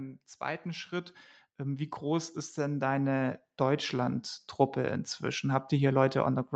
im zweiten Schritt, ähm, wie groß ist denn deine Deutschland-Truppe inzwischen? Habt ihr hier Leute on the